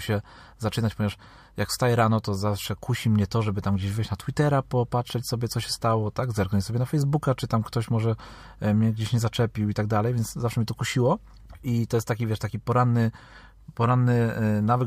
się zaczynać, ponieważ jak wstaję rano, to zawsze kusi mnie to, żeby tam gdzieś wyjść na Twittera, popatrzeć sobie, co się stało, tak, zerknąć sobie na Facebooka, czy tam ktoś może e, mnie gdzieś nie zaczepił i tak dalej, więc zawsze mi to kusiło. I to jest taki, wiesz, taki poranny poranny e, nawyk